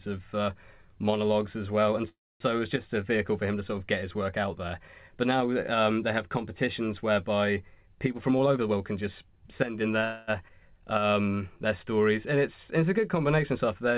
of. Uh, monologues as well. And so it was just a vehicle for him to sort of get his work out there. But now um, they have competitions whereby people from all over the world can just send in their um, their stories, and it's it's a good combination of stuff.